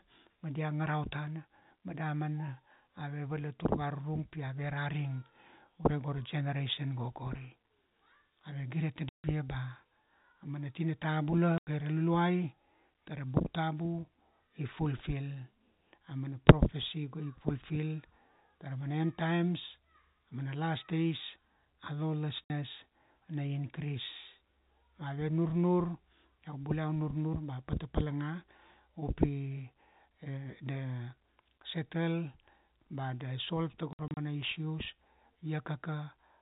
ma dia ngarau tana ma damana ave la lotu varurung pi ave araring, ure go ra generation go gori. Ave gire tadav ia ba a mana tinata bula kai ra Luluai, ta ra buk tabu i fulfill, a mana prophecy go i fullfil ta ra mana end times mana last days, a lawlessness na increase. Ave nunur, iau bula iau nunur ba pata palanga u pi da settle ba da solve ta go ra mana issues, iakaka